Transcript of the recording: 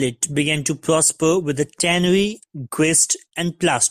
hamlet began to prosper with a tannery, grist and plaster